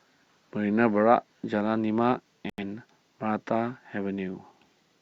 Marina Barrage Jalan Lima and Maranta Avenue